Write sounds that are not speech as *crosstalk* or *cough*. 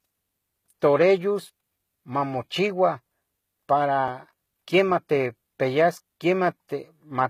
toreyos mamochiua para queman *hesitation* ticpiyas queman tic